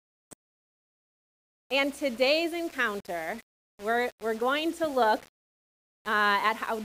And today's encounter, we're, we're going to look uh, at how